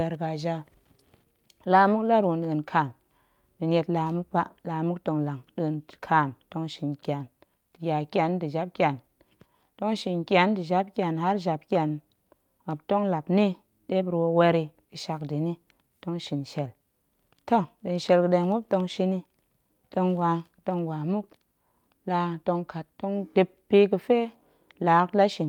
gargaja, laa muk la ruu nɗa̱a̱n kaam ni niet laa muk ba, laa muk tong lang nɗa̱a̱n kaam tong kyan gya kyan nɗa̱a̱n jap kyan, muop shin kyan nda̱ jap kyan har jap kyan muop tong lap ni ɗe muop shin weer yi nda̱ ga̱shak nda̱ ni, muop tong shinshiel, toh nɗa̱a̱n shiel ga̱ɗe muop tong shin yi, tong wa tong wa muk la tong kat dip ga̱pe laa hok shin